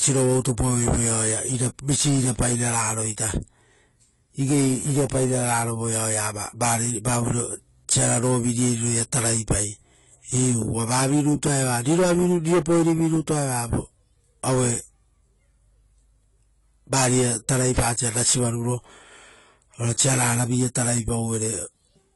sorova utupau voeaoia visi ira pairarao ita. Igei igei irapai rararo voea oeava va vo sara roviriei roia taraipai, iu, uva vavi rutua eva, riro vavuru viruta eva, aue varia tarai pasa rasi varuru, ora sararavia taraipau vere,